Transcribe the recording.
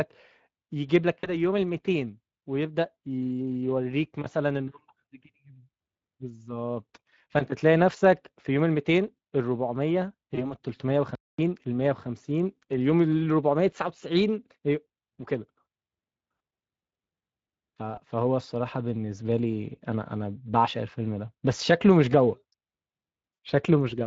يجيب لك كده يوم ال 200 ويبدأ ي- يوريك مثلا إن بالظبط فانت تلاقي نفسك في يوم ال 200 ال 400 ال 350 ال 150 اليوم ال 499 إيه، وكده ف- فهو الصراحة بالنسبة لي انا انا بعشق الفيلم ده بس شكله مش جوه شكله مش